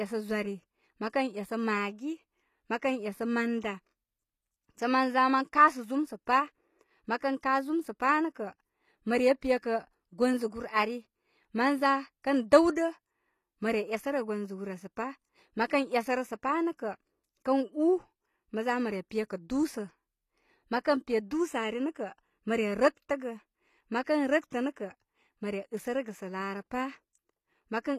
esə zwari, mə kən esə maggi, mə kən esə manda, sə man za man kasə zum, sə pa, mə kən ka zum sə' pa' nə'kə' mə re pekə' gonzə gur ari, mən za kən dawdə' mə re esərəgəgonzə' gur ari sə pa, mə kə esərəsə' pa' nə' kə' kən u'u', mə za mə repekə' dūūsə. Mə kə pe dūūsə ari nə kə, mə re rəktəgə. Mə kə rəkktə nə kə' mə re ɨsərə laa rə